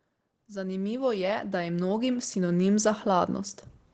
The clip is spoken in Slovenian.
Zanimivo je, da je mnogim sinonim za hladnost.